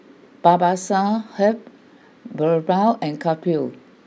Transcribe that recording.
Babasaheb Birbal and Kapil